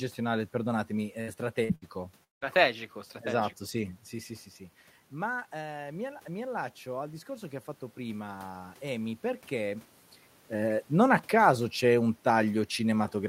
gestionale, perdonatemi, eh, strategico. Strategico, ecco. strategico. Esatto, sì, sì, sì, sì. sì. Ma eh, mi, mi, allaccio al discorso che ha fatto prima Emi, perché eh, non a caso c'è un taglio cinematografico